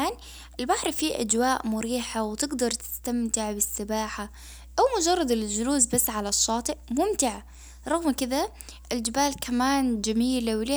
في أجواء مريحة وتقدر تستمتع بالسباحة ،أو مجرد الجلوس بس على الشاطئ ممتع، رغم كذا الجبال كمان جميلة، ولها